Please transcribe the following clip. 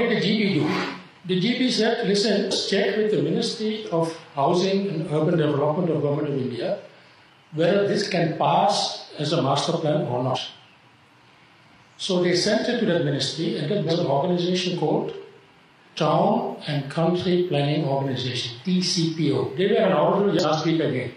did the GB do? The GB said, listen, just check with the Ministry of Housing and Urban Development of Government of India whether this can pass as a master plan or not. So they sent it to that ministry, and that has an organization called Town and Country Planning Organization, TCPO. They were an order just last week again.